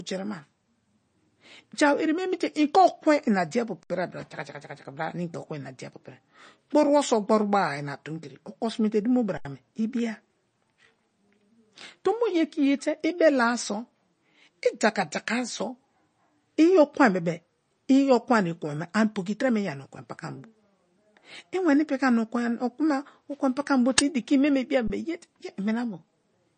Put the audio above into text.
bujirimai, ja ereme emi te i ke ekwen ina diapu prebra shagashaga bra ane inke ekwen ina diapu pre gboruboso gborubo-a ina tonikiri me bo oko sime te dumo bra me ibiya tombo ye ke iyete ibelara so, idaka-daka so, i ekwen bebe-e i ekwen ekwen me ani piki tre me i ani ekwen pakama i piki ani ekwen me ekwen pakam bote i dikim mem ibiya be-e, ye iminabo